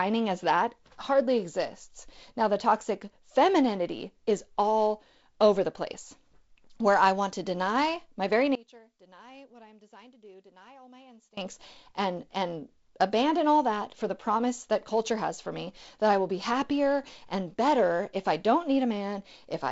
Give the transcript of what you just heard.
defining as that hardly exists. Now the toxic femininity is all over the place where I want to deny my very nature, deny what I'm designed to do, deny all my instincts, and and abandon all that for the promise that culture has for me that I will be happier and better if I don't need a man, if